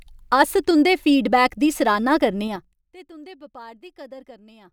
अस तुं'दे फीडबैक दी सराह्ना करने आं ते तुं'दे बपार दी कदर करने आं।